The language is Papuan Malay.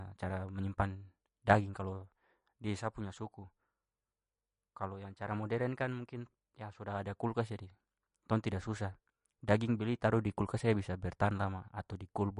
cara menyimpan daging kalau di sa punya suku. Kalau yang cara modern kan mungkin sudah ada kulkas jadi tong tidak susah. Daging beli taruh di kulkas saja bisa bertahan lama, atau di coolbox